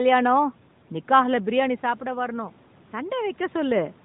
கல்யாணம்? நிக்காஹ்ல பிரியாணி சாப்பிட வரணும். சண்டே வைக்க சொல்லு.